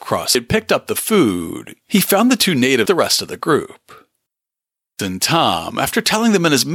Cross had picked up the food, he found the two natives the rest of the group. Ensign Thom, after telling them in as